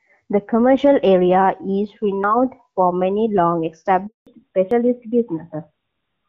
The commercial area is renowned for many long established specialist businesses.